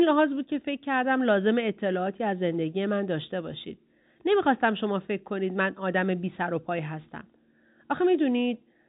لحاظ بود که فکر کردم لازم اطلاعاتی از زندگی من داشته باشید. نمیخواستم شما فکر کنید من آدم بی سر و پای هستم. آخه میدونید